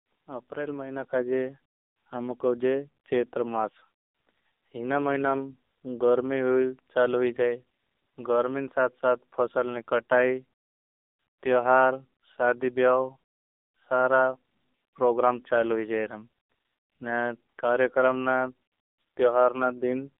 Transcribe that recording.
अप्रैल मैना का जे हमको जे चैत्र मास। इन महीना गर्मी चालू ही जाए साथ। साथ फोसलने कटाई साधी बियाव। सारा प्रोग्राम चालू ही जाएरं त्योहारना। दिन